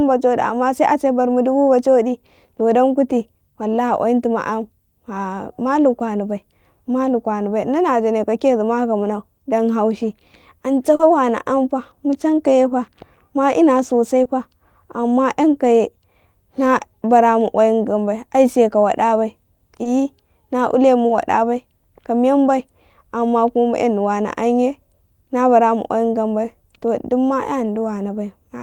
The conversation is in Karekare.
bachodi amma se ase bartum dubu bachodi to dan kuti wallah kwayintun ah ma lukani bai, ma lukani bai ina na jane ka kezima ka munsu dan haushi nce fa wana yanfa mu cankaya ma ina sosaifa amma yan kaye nabaramu kwayin gam bai ai se ka waɗa bai ehyi na lemu wada bai kamen bai amma kuma mu eni wa na anye na baramu kwayin gambai to dum ma yani di wana bai ma